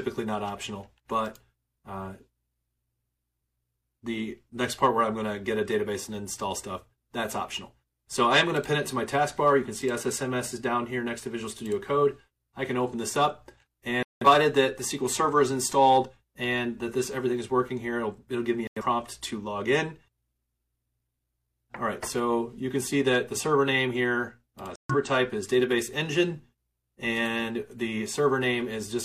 typically not optional, but uh, the next part where I'm gonna get a database and install stuff, that's optional. So I am gonna pin it to my taskbar. You can see SSMS is down here next to Visual Studio Code. I can open this up and provided that the SQL Server is installed, and that this everything is working here. It'll, it'll give me prompt to log in. All right, so you can see that the server name here, uh, server type is database engine, and the server name is just